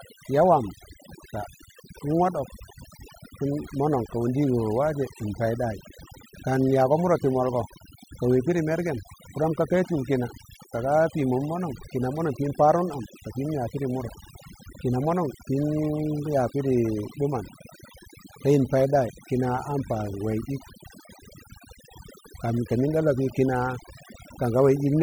ya wam a nwaɗok, mọnọn ka ọndịgọ wajẹ yịn paịɗayị kan yago mụrọ tị mọlgọ ka wẹg pịrị mẹrgẹm pụram ka kaị tụl kịna kaga pịmọ nmọnọn kịna mọnọn pịm parụm am kapịn ya pịrị mụrọ kịna mọnọm pịn ya pịrị ɗụman kayịn paịɗayị kịna an paar waịz ịk kanka mịn da lọbị kịna kanga waịz ịk